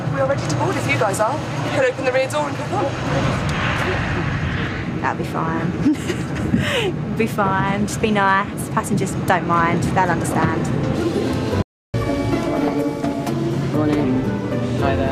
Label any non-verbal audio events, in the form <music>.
we are ready to board if you guys are. You can open the rear door and come on. That'll be fine. <laughs> be fine. Just be nice. Passengers don't mind. They'll understand. Morning. Hi there.